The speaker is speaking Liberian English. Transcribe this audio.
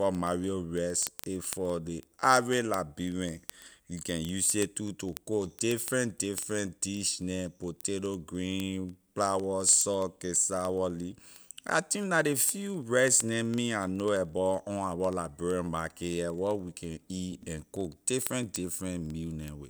mario rice a for ley average liberian you can use it too to cook different different dish neh potato green palava sauce cassawor lee I think la ley few rice neh me I know abor on our liberia markay here wor we can eat and cook different different meal neh with.